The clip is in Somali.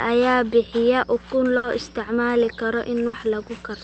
ayaa bixiya ukun loo isticmaali karo in wax lagu